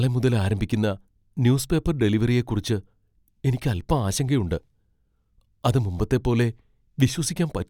മുതൽ ആരംഭിക്കുന്ന newspaper ഡെലിവറിയെക്കുറിച്ച് എനിക്ക് അൽപ്പം ആശങ്കയുണ്ട്. അത് മുമ്പത്തെപ്പോലെ വിശ്വസിക്കാൻ